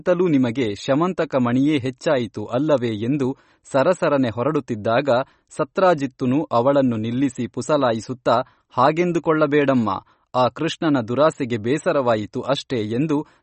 ನಿಮಗೆ ಶ್ಯಮಂತಕ ಮಣಿಯೇ ಹೆಚ್ಚಾಯಿತು ಅಲ್ಲವೇ ಎಂದು ಸರಸರನೆ ಹೊರಡುತ್ತಿದ್ದಾಗ ಸತ್ರಾಜಿತ್ತುನು ಅವಳನ್ನು ನಿಲ್ಲಿಸಿ ಪುಸಲಾಯಿಸುತ್ತಾ ಹಾಗೆಂದು ಕೊಳ್ಳ ಬೇಡಮ್ಮಾ ಆ ಕೃಷ್ಣನ ದುರಾಸೆಗೆ ಬೇಸರವಾಯಿತು ಅಷ್ಟೆ ಎಂದು